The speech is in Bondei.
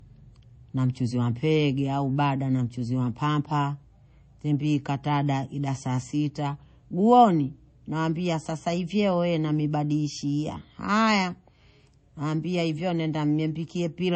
Namchuzi wanpegia Ubada namchuzi wanpampa. Ntembika tada ida sasita. Nguoni. Nwambia sasa ifyewe na mibadishia. Haya nambia ifyewe nenda miembikie